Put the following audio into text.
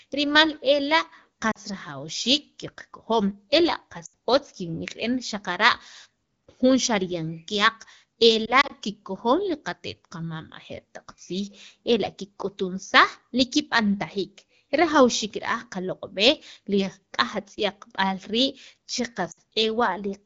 rimal ela' qas rajawxiik qakojon ela' qas otz kinwil re'en xaqara' jun xariyan kyaq ela' kikojon li qate't qamam ajeer taq tziij ela kikk'utnsaj li kib'antajiik rajawxiik ra'aj qaloq'b'ej li qatz'yaqb'aal rii' che qas ewa'